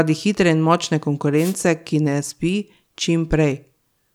hitre in močne konkurence, ki ne spi, čim prej!